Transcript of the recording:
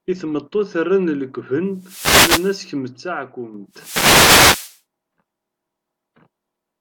I tmeṭṭut rran lekben nnan-as kemm d taɛkumt.